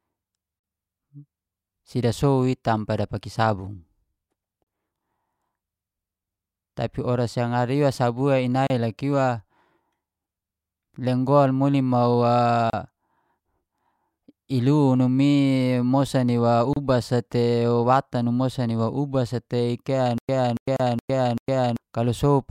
si dasow tanpa dapaki sabur, tapi oras sang ari iwa sabur a inai loka liwa lenggol muni mau a ilu numin mosan ni ubas a te, watan numu mosan wa ubas sate, ke kalau sow